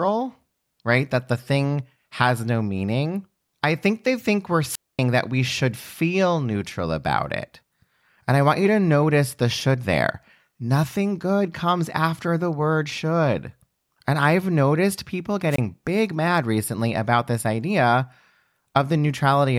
right, that the thing has no meaning, I think they think we're saying that we should feel neutral about it. And I want you to notice the should there Nothing good comes after the word should. And I've noticed people getting big mad recently about this idea of the neutrality